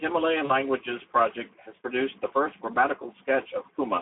Himalayan Languages Project has produced the first grammatical sketch of Puma.